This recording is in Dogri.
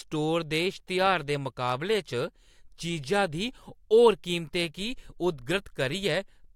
स्टोर दे इश्तेहार दे मकाबले च चीजा दी होर कीमते गी उद्धृत करियै